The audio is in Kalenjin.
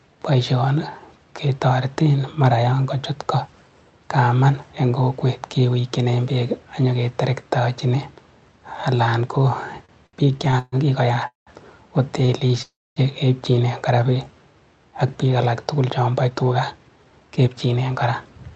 boisioni ketoreten mara yongochutko kaman en kokwet kiwikyinen beek anyoketerktochinen alan koo piik changikoyat hotelisiek keipchinen kora beek ak piik alak tugul chompoe tukak keipchinen kora.